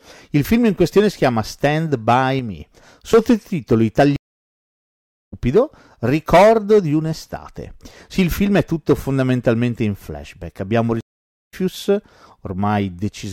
Il film in questione si chiama Stand By Me, sottotitolo italiano stupido, Ricordo di un'estate. Sì, il film è tutto fondamentalmente in flashback. Abbiamo Richard Dreyfus, ormai